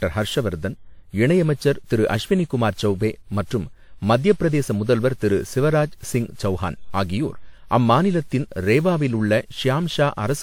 ஹர்ஷவர்தன், இணை அமைச்சர் திரு அஷ்வினி குமார் சௌபே மற்றும் மத்தியப் பிரதேச முதல்வர் திரு சிவராஜ் சிங் சவுகான் ஆகியோர் அம்மாநிலத்தின் ரேவாவில் உள்ள ஷ்யாம் ஷா அரசு